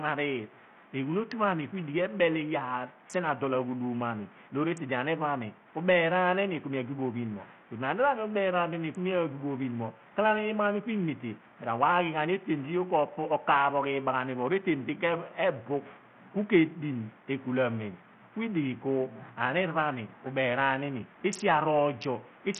anmariir eghunotu pho aami ku idighi ebel iyaar sien adol aghudum mo aami loor esi di ahnir pho aami uberaan iimi ku mi aphin bo ku iduon anir pho aami uberaan bo iimi ku mi agbi bo ophin pho, ghalamo ibaghami ku imite, mi rawaaghi ghan ni reten di yoor kokaaphogh iibaghami pho reten di ke/bugh ku ke dim ekula amem ku idighi ku ahnir pho ubeeraan ni imi esi aroozo esi